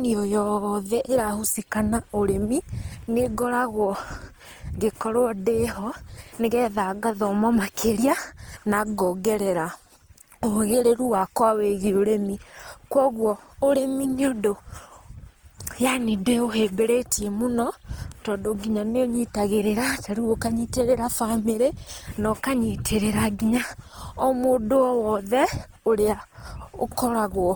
yothe ira husika na ũrĩmi, nĩngoragwo ngĩkorwo ndĩ ho, nĩgetha ngathoma makĩria, na ngongerera ũhĩgĩrĩru wakwa wĩgiĩ ũrĩmi. Koguo ũrĩmi nĩ ũndũ yani ndĩũhĩmbĩrĩtie mũno, tondũ nginya nĩ ũnyitagĩrĩra, ta rĩu ũkanyitĩrĩra bamĩrĩ, na ũkanyitĩrĩra nginya o mũndũ o wothe ũrĩa ũkoragwo